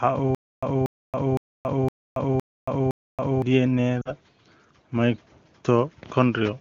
uu DNA-da mitochondrial.